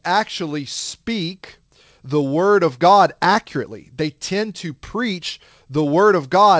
actually speak the Word of God accurately. They tend to preach the Word of God